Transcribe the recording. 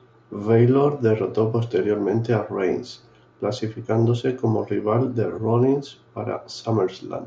Bálor derrotó posteriormente a Reigns, clasificándose como rival de Rollins para SummerSlam.